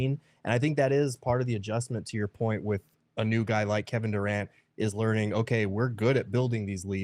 And I think that is part of the adjustment to your point with a new guy like Kevin Durant is learning, okay, we're good at building these leads.